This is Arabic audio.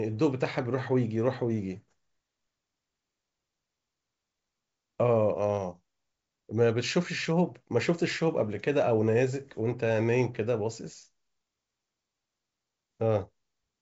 الضوء بتاعها بيروح ويجي يروح ويجي اه اه ما بتشوفش الشهب ما شفتش الشهب قبل كده أو نيازك وأنت نايم كده باصص اه